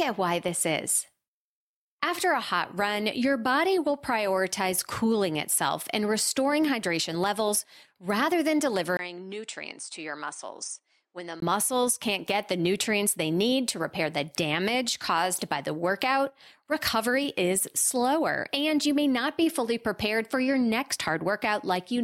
at why this is. After a hot run, your body will prioritize cooling itself and restoring hydration levels rather than delivering nutrients to your muscles. When the muscles can't get the nutrients they need to repair the damage caused by the workout, recovery is slower and you may not be fully prepared for your next hard workout like you